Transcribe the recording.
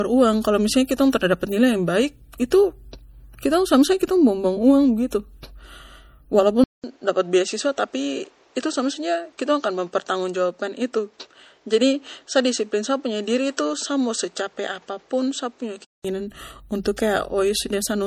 uang nah kalo tong tra dapa nilai baik itu kan sama saja kitong buang buang uang begitu walaupun dapat beasiswa tapi itu sama saja kitong akan memepertanggung jawabkan itu jadi sa disiplin sa punya diri itu sa mo secape apapun sa punya keinginan untuk kaya oh iyo sudah sa